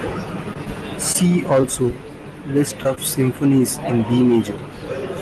See also: List of symphonies in B major.